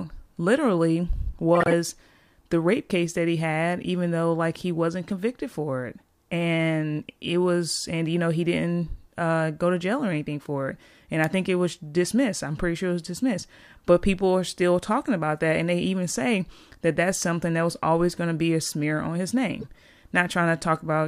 literally was the rape case that he had even though like he wasn't convicted for it and it was and you know he didn't uh, go to jail or anything for it and I think it was dismissed. I'm pretty sure it was dismissed. But people are still talking about that, and they even say that that's something that was always going to be a smear on his name. Not trying to talk about